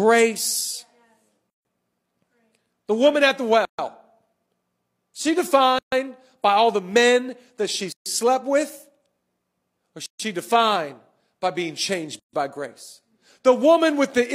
grace. The woman at the well, she defined by all the men that she slept with, or she defined by being changed by grace? The woman with the